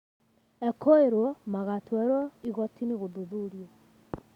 Ekũirwo magatuĩruo igooti-inĩ gũthuthurio.